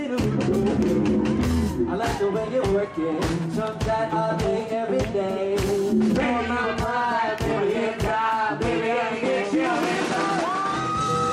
working. Chunk that all day, every day. Baby, I'm alive, baby, I'm alive, baby, I get you.